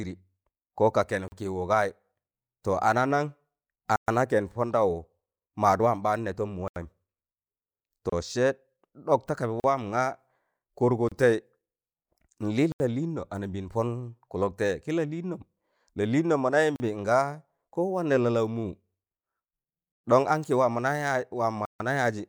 njịrị ko ka kẹnụk kịwụ gaayị to ana nan? ana kẹnd pọndaụ maadwaam ɓaan nẹ tọm mụwaịm to sẹ ɗọk ta kaba waam ngaa kụrgụtẹị nLị laLịịnnọ anambẹẹn pọn kụlọg tẹị. Kị laLịịnnọm, laLịịnọm mọna yịmbị, ngaa kowanne laLaụ mụụ ɗon ankị waam mọna yaz waam mọna yaajị